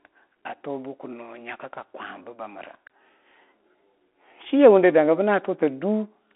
a thubu kii nu nyakaka kwababamira sheaye danga bii na tuna du